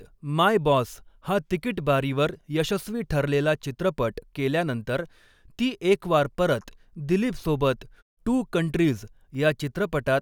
'माय Boss' हा तिकीट बारीवर यशस्वी ठरलेला चित्रपट केल्यानंतर ती एकवार परत दिलीपसोबत 'टू कंट्रीज' या चित्रपटात